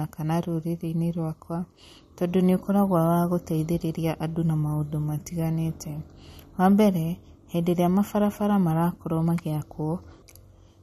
na kana rũrĩrĩ-inĩ rwakwa, tondũ nĩ ũkoragwo wa gũteithĩrĩria andũ na maũndũ matiganĩte, wa mbere hĩndĩ ĩrĩa mabarabara marakorwo magĩakwo,